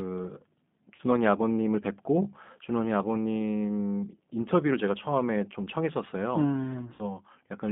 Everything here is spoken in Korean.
그 준원이 아버님을 뵙고 준원이 아버님 인터뷰를 제가 처음에 좀 청했었어요. 음. 그래서 약간